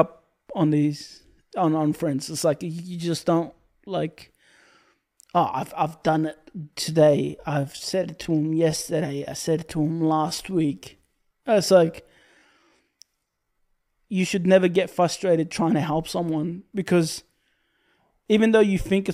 up on these on on friends. It's like you just don't like. Oh, I've I've done it today. I've said it to him yesterday. I said it to him last week. It's like you should never get frustrated trying to help someone because even though you think